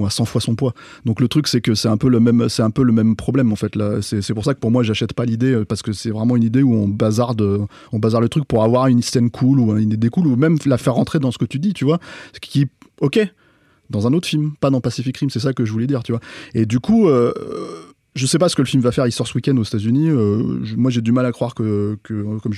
moi 100 fois son poids. Donc le truc c'est que c'est un peu le même c'est un peu le même problème en fait là c'est pour ça que pour moi j'achète pas l'idée euh, parce que c'est vraiment une idée où on bazarde on bazarde le truc pour avoir une scène cool ou une idée cool ou même la faire rentrer dans ce que tu dis, tu vois, ce qui ok, dans un autre film, pas dans Pacific Rim, c'est ça que je voulais dire, tu vois. Et du coup, euh, je sais pas ce que le film va faire, il sort ce week-end aux États-Unis. Euh, moi, j'ai du mal à croire que, comme je